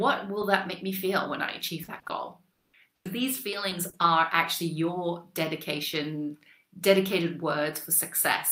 what will that make me feel when I achieve that goal? Because these feelings are actually your dedication, dedicated words for success,